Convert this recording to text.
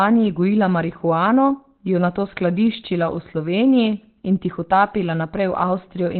Albaniji gojila marihuano, jo nato skladiščila v Sloveniji in tihotapila naprej v Avstrijo